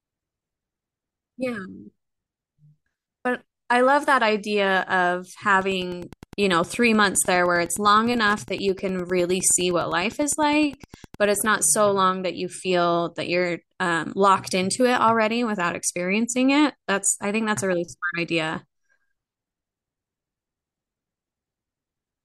Yeah. But I love that idea of having, you know, three months there where it's long enough that you can really see what life is like, but it's not so long that you feel that you're um, locked into it already without experiencing it. That's, I think that's a really smart idea.